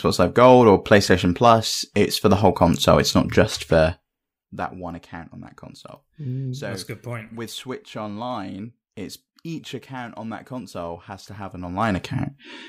Xbox Live Gold or PlayStation Plus, it's for the whole console. It's not just for that one account on that console. Mm, so that's a good point. With Switch Online, it's each account on that console has to have an online account,